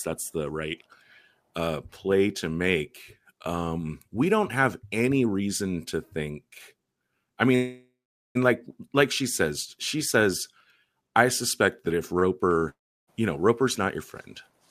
that's the right uh, play to make. Um, we don't have any reason to think. I mean, like like she says, she says, I suspect that if Roper, you know, Roper's not your friend.